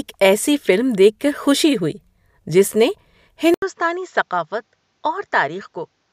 ایک ایسی فلم دیکھ کر خوشی ہوئی جس نے ہندوستانی ثقافت اور تاریخ کو